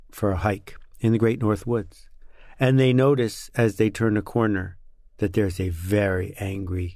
for a hike in the Great North Woods, and they notice as they turn a corner that there's a very angry